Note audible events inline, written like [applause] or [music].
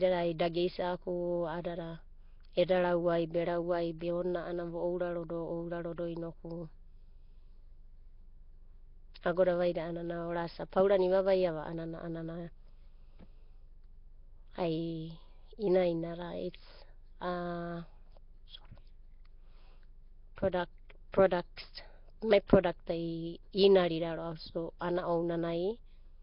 a'adada ai da geisa'aku a'adada eda rawai be rawai be ona a'ana asa paurana ivavaia va a'anana a'anana ai inaina da [hesitation] prodaks. Ema prodak da inarida ro'ava so a'ana ounanai